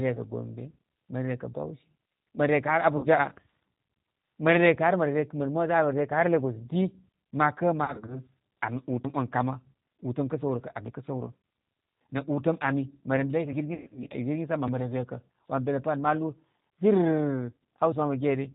ren, rekə' gombe, mər ren rekə bauchi. Mə ren rekə' ha abuja aa. Mə ren rekə har mə ren rekə, mə za mə ren rəkə har lagos di. Ma kə' ma gɨ. Ami utəm on kamə. Utəm kə' sərə ko' kə səwrə. Nə' utəm ami, məren ləykə girgi girgin sama mə ren rekə. Wan belə pan ma lūū virr āwtəsə sə man mə ye ari.